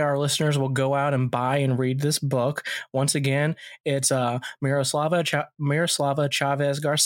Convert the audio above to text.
our listeners will go out and buy and read this book. Once again, it's uh, Miroslava, Ch- Miroslava Chavez